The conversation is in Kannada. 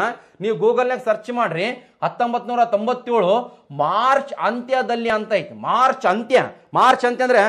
ನೀವು ಗೂಗಲ್ನಾಗ ಸರ್ಚ್ ಮಾಡ್ರಿ ಹತ್ತೊಂಬತ್ತು ನೂರ ತೊಂಬತ್ತೇಳು ಮಾರ್ಚ್ ಅಂತ್ಯದಲ್ಲಿ ಅಂತ ಐತೆ ಮಾರ್ಚ್ ಅಂತ್ಯ ಮಾರ್ಚ್ ಅಂತ್ಯ ಅಂದರೆ